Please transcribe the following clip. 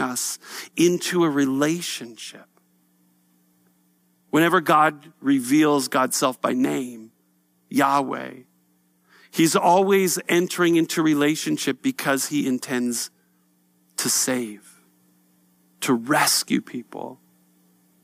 us into a relationship. Whenever God reveals God's self by name, Yahweh, He's always entering into relationship because He intends to save, to rescue people,